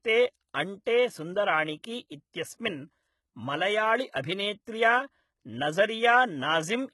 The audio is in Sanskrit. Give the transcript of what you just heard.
अन्टे सुन्दराणिकी इत्यस्मिन्, मळयाळिअभिनेत्र्या नज़रिया